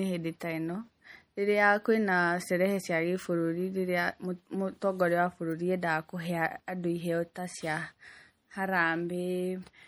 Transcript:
hĩndĩ ta ĩno; rĩrĩa kwĩna sherehe cia bũrũri. Rĩrĩa Mũtongoria wa bũrũri endaga kũhe andũ iheo ta cia harambee.